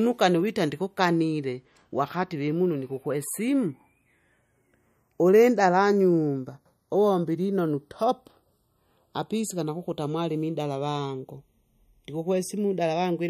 munukani wita ndikuganile, wakati vimunu nikukwesimu. Ulinndala anyumba uvombile inonu topu, apisika nakukuta mwalimi inndala avangu, ndikukwesimu unndala avangu ili